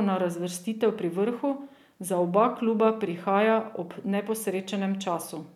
na razvrstitev pri vrhu, za oba kluba prihaja ob neposrečenem času.